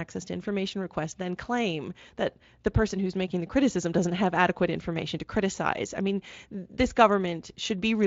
access to information request, then claim that the person who's making the criticism doesn't have adequate information to criticize. I mean, this government should be